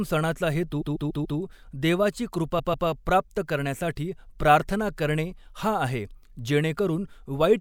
सणाचा हेतू देवाची कृपा प्राप्त करण्यासाठी प्रार्थना करणे हा आहे जेणेकरून वाईट